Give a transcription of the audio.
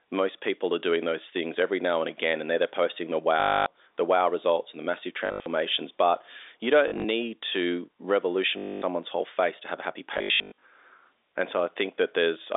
Most people are doing those things every now and again, and there they're posting the wow, the wow results and the massive transformations. But you don't need to revolutionize someone's whole face to have a happy patient. And so I think that there's, I